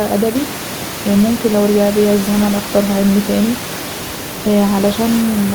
ادبي ممكن لو رجع بيا الزمن اختارها علمي تاني علشان